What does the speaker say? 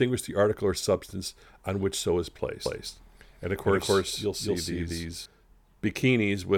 distinguish the article or substance on which so is placed. And of course, you'll see these bikinis